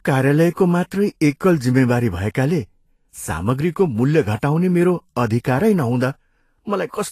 कार्यालयको मात्रै एकल जिम्मेवारी भएकाले सामग्रीको मूल्य घटाउने मेरो अधिकारै नहुँदा मलाई